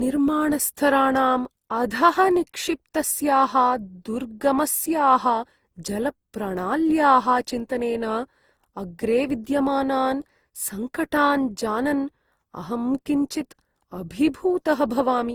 निर्माणस्तराणाम् अधः निक्षिप्तस्याः दुर्गमस्याः जलप्रणाल्याः चिन्तनेन, अग्रे विद्यमानान् सङ्कटान् जानन् अहं किञ्चित् अभिभूतः भवामि।